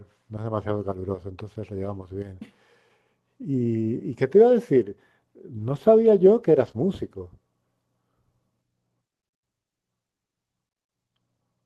no es demasiado caluroso, entonces lo llevamos bien. ¿Y, y qué te iba a decir? No sabía yo que eras músico.